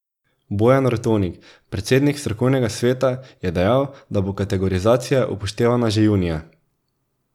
Bojan Rotovnik, predsednik strokovnega sveta, je dejal, da bo kategorizacija upoštevana že junija.